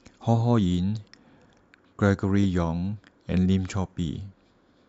Ho Ho Ying Gregory Yong and Lim Chor Pee